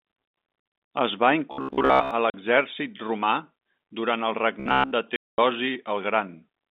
Es va incorporar a l'exèrcit romà durant el regnat de Teodosi el Gran.